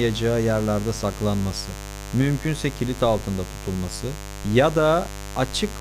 yerlerde saklanması, mümkünse kilit altında tutulması ya da